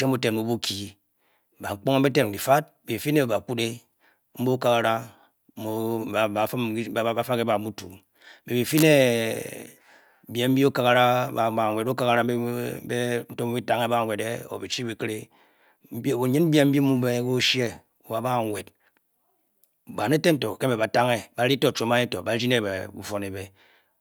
teu mu bukyi bankpunge mbe ten byifat be-byifi ne- bakut. mbe-okagara ba'fum. ba'fa ke-ba' motor-o be-byifi ne ba-nwet okagara mbe byimu chi bykere. ougu byiem byi mu'be ke o-shee wa'ba'nwet bwan eten to ke mbe ba'tange ba. ng tō chwom anyi ba'uyi ne' bufun e-be-be